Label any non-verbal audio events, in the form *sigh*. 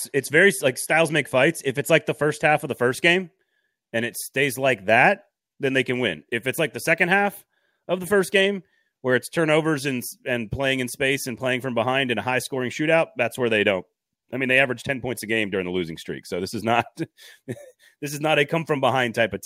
it's very like styles make fights. If it's like the first half of the first game and it stays like that, then they can win. If it's like the second half of the first game where it's turnovers and and playing in space and playing from behind in a high scoring shootout, that's where they don't. I mean, they average 10 points a game during the losing streak. So this is not *laughs* this is not a come from behind type of